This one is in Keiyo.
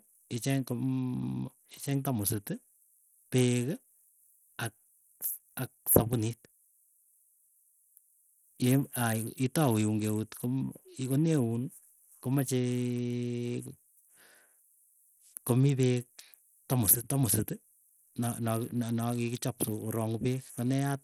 icheng kommm icheng tamusiti, peek, ak sapunit. Yen ai itou iun keut koneun komachee komii peek tamusit tamusiti naki, nakikichop sikorang'u peek. Koneyat